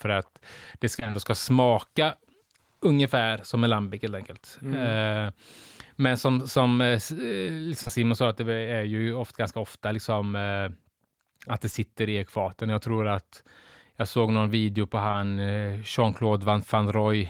för att det ska ändå ska smaka ungefär som en lambic helt enkelt. Mm. Eh, men som, som eh, eh, liksom Simon sa, att det är ju ofta, ganska ofta liksom, eh, att det sitter i ekvaten. Jag tror att jag såg någon video på han, eh, Jean-Claude Van, Van Roy,